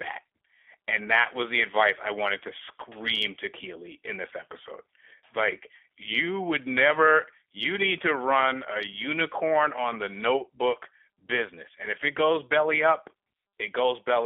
bat, and that was the advice I wanted to scream to Keeley in this episode. Like you would never, you need to run a unicorn on the notebook business, and if it goes belly up, it goes belly